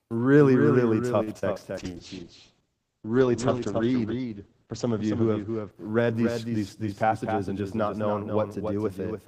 Really, really tough text to teach. Really tough to read for some of you who have read these, these, these passages and just not known what to do with it.